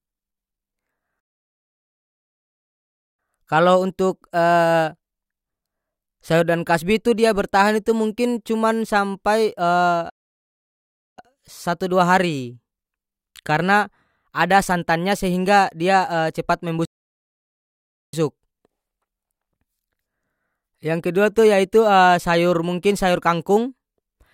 kalo untuk sayur daun kasbi itu dia bertahan itu mungkin cuman sampai satu dua hari karena ada santannya sehingga dia cepat membusuk yang kedua tu yaitu sayur mungkin sayur kangkung